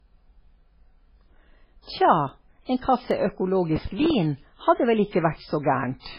- Tja, en kasse økologisk vin hadde vel ikke vært så gærent.